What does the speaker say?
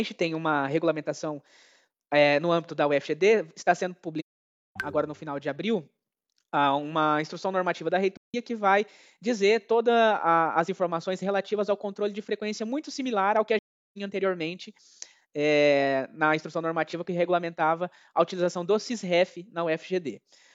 gente tenha uma regulamentação é, no âmbito da UFGD, está sendo publicada, agora no final de abril, ah, uma instrução normativa da reitoria que vai dizer todas as informações relativas ao controle de frequência, muito similar ao que a tinha anteriormente é, na instrução normativa que regulamentava a utilização do CISREF na UFGD.